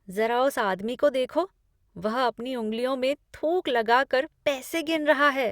ज़रा उस आदमी को देखो। वह अपनी उँगलियों में थूक लगा कर पैसे गिन रहा है।